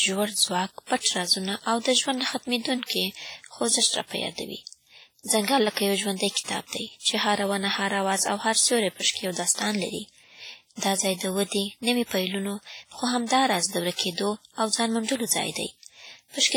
ژور ځواک، پټ رازونه، او د ژوند نه ختمېدونکې خوځښت راپه یادوي. ځنګل لکه یو ژوندى کتاب دی، چې هره ونه، هر آواز، او هر سیوری پشکی یو داستان لري. دا ځای د ودې، نوي پیلونو، خو همداراز د ورکیدو او ځان موندلو ځای دی. پشکی